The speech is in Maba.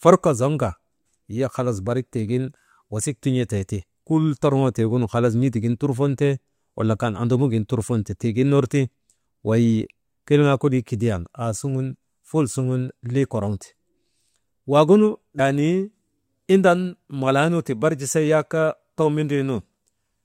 forko zuŋka hiya halas barik tiigin wasik tun̰etee ti kull torŋaa tigunu tiigunu halas n̰idigin halas n̰idigin turfonte, wala kan adanugin turfonte, tiigin ner ti wey kilŋaaa konii kidiyan ful suŋun likoroŋte, waagunu yaani indaa malanu ti barjisee yak too mindri nun